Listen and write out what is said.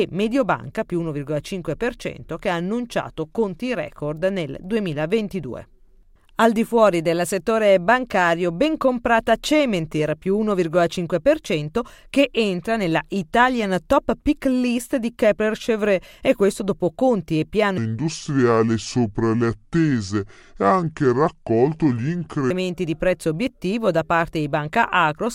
Mediobanca più 1,5% che ha annunciato conti record nel 2022. Al di fuori del settore bancario, ben comprata Cementir più 1,5% che entra nella Italian Top Pick List di Kepler Chevret e questo dopo conti e piano industriale sopra le attese e ha anche raccolto gli incrementi di prezzo obiettivo da parte di Banca Acros,